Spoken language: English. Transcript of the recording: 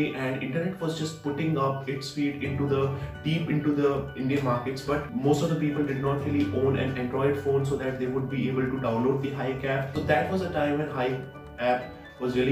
and internet was just putting up its feet into the deep into the indian markets but most of the people did not really own an android phone so that they would be able to download the hike app so that was a time when hike app was really